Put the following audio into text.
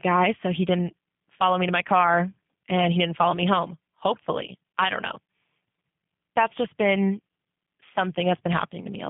guy. So he didn't follow me to my car and he didn't follow me home. Hopefully, I don't know. That's just been something that's been happening to me a